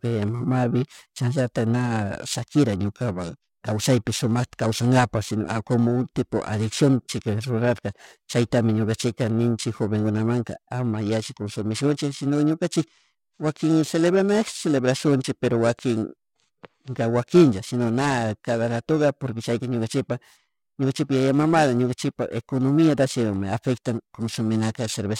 yaya mamapi chashnatak na sakira ñukapak kawsaypi sumakta kawsankapak si no a como un tipo adicción chi carka rurarka chayta ñukanchik ninchik jovenkunamanka ama yalli consumishunchik sino ñukanchik wakin celebranakak celebrashunchik pero wakin wakinlla si no na cada ratuga si no porque chayka ñukanchikpak ñukanchipak yaya mamata ñukachipak economiyatashi afectan cosuminaka